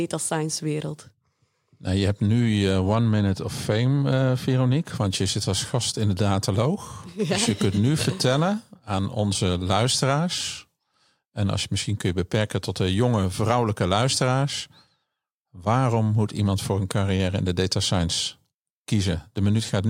data science wereld. Nou, je hebt nu je One Minute of Fame, uh, Veronique. Want je zit als gast in de dataloog. Dus je kunt nu vertellen aan onze luisteraars. En als je misschien kun je beperken tot de jonge vrouwelijke luisteraars. Waarom moet iemand voor een carrière in de data science kiezen? De minuut gaat